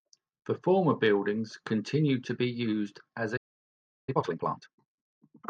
The former buildings continued to be used as a bottling plant.